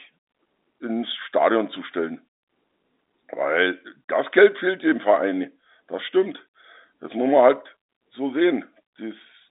ins Stadion zu stellen. Weil das Geld fehlt dem Verein. Das stimmt. Das muss man halt so sehen das,